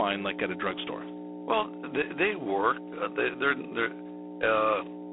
find like at a drugstore? Well, they, they work. Uh, they, are they're, they're uh,